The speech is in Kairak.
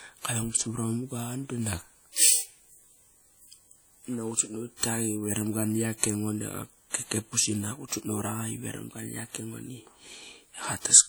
kaveng savara ma muga qan danak qinak ut sut navat kiak i veramga niak e engon iqake pusi navuk, ut sut navar aqa i vevam ga niak e engon i qatas